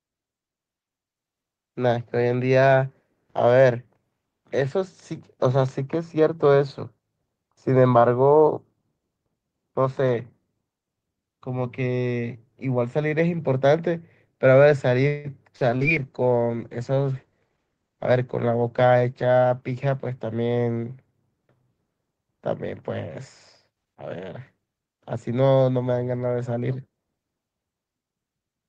Nah, es que hoy en día, a ver, eso sí, o sea, sí que es cierto eso. Sin embargo, no sé, como que igual salir es importante, pero a ver, salir, salir con esos, a ver, con la boca hecha pija, pues también, también, pues, a ver. Así no, no me dan ganas de salir.